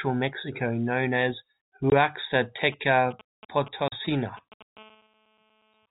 Mexico known as the "Huaxteca-Potossina".